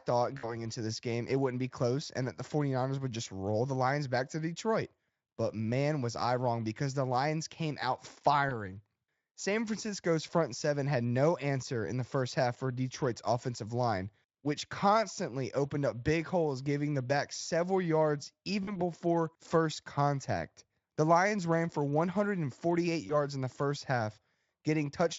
thought into this game, it wouldn't be close and that the 49ers would just roll the Lions back to Detroit. But man, was I wrong because the Lions came out firing. San Francisco's front seven had no answer in the first half for Detroit's offensive line, which constantly opened up big holes, giving the back several yards even before first contact. The Lions ran for 148 yards in the first half, getting touchdown